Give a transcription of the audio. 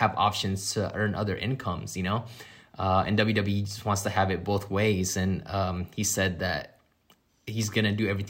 have options to earn other incomes. You know, uh, and WWE just wants to have it both ways. And um, he said that he's gonna do everything